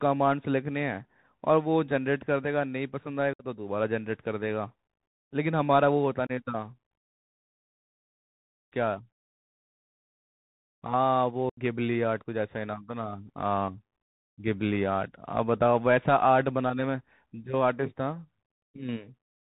commands लिखने हैं और वो जनरेट कर देगा नहीं पसंद आएगा तो दोबारा जनरेट कर देगा लेकिन हमारा वो होता नहीं था क्या हाँ वो गिबली आर्ट कुछ ऐसा ही नाम था ना हाँ गिबली आर्ट अब बताओ वैसा आर्ट बनाने में जो आर्टिस्ट था हम्म